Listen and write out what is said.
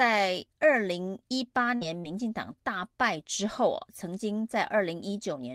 在二零一八年民进党大败之后，曾经在二零一九年